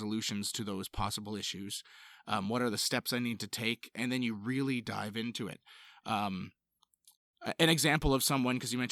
resolutions to those possible issues um, what are the steps i need to take and then you really dive into it um, an example of someone because you mentioned